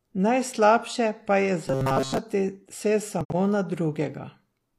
Najslabše pa je zanašati se samo na drugega.